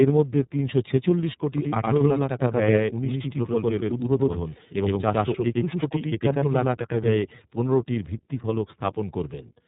এর মধ্যে তিনশো ছেচল্লিশ কোটি আঠারো লাখ টাকা ব্যয়ে উনিশটি প্রকল্পের উদ্বোধন এবং চারশো একুশ কোটি একান্ন লাখ টাকা ব্যয়ে পনেরোটির ভিত্তিফলক স্থাপন করবেন